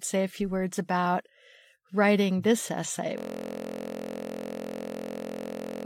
say a few words about writing this essay,